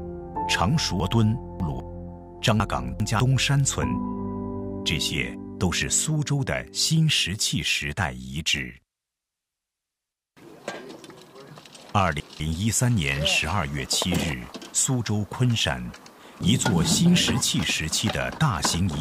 常熟罗墩、张家港东山村，这些都是苏州的新石器时代遗址。二零一三年十二月七日，苏州昆山，一座新石器时期的大型遗